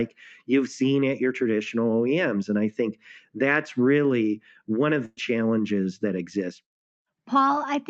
you've seen at your traditional OEMs. And I think that's really one of the challenges that exist. Paul, I